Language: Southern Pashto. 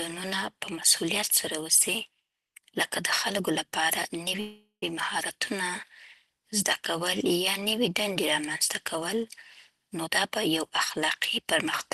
بدلونونه په مسؤلیت سره وسي لکه د خلکو لپاره نوي مهارتونه زده کول یا نوې دندې رامنځته کول؛ نو دا به یو اخلاقي پرمختګ